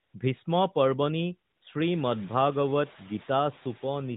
ভীষ্ম পৰ্ব্বণি শ্ৰীমদ্ভাগৱদগীতাসুপনিষত্স্য